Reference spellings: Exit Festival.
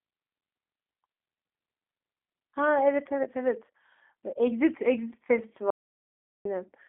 Ha evet evet evet. E, Exit Exit Festival. aynen.